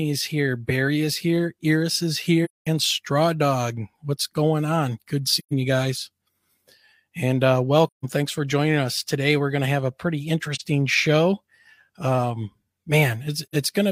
here, Barry is here, Iris is here, and Straw Dog. What's going on? Good seeing you guys. And uh, welcome. Thanks for joining us today. We're going to have a pretty interesting show. Um, man, it's it's going to